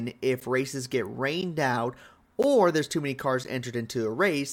if races get rained out or there's too many cars entered into a race